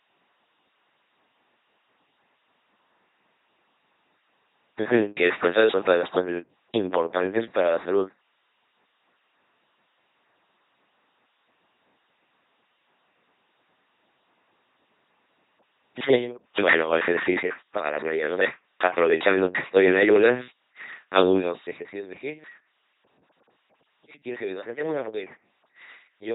Ujú, Y descansar es otra de las cosas importantes para la salud. Bueno, hago ejercicios todas las mañanas. eh. Aprovechando que estoy en ayunas, hago unos ejercicios de HIIT, eh, 15 minutos. O sea, tengo una rutina. Yo